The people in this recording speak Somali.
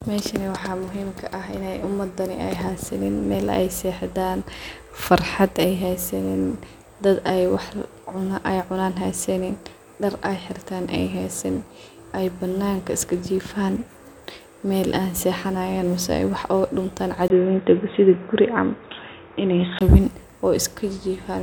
Meshan waxaa muhimka ah in umadan ay haysanin mel ay sexdhan .Farxad ay haysanin , cuna ay cunan ay haysanin, dar ay haysanin , mel ay jiftah hasanin mel cadowga ay kagalayan